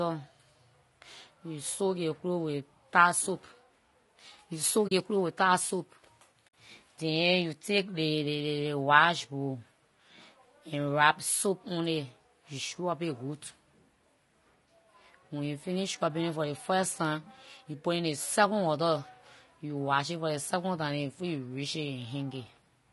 you soak ley clothes with tie soap- you soak ley clothes with tie soap. Then, you take ley ley- ley wash board, and wrap soap on it. You scrub it good, when you finish scrubbing it for the first time, you put it in the second water. You wash it for the second time, then before you rinse it and hang it.